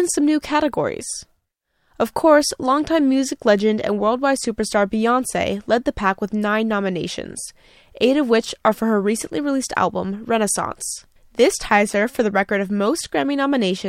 some new categories. Of course, longtime music legend and worldwide superstar Beyonce led the pack with nine nominations, eight of which are for her recently released album, Renaissance. This ties her for the record of most Grammy nominations